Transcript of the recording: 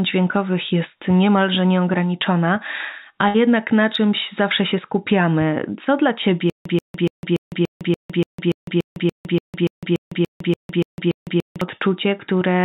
dźwiękowych jest niemalże nieograniczona, a jednak na czymś zawsze się skupiamy. Co dla ciebie odczucie, które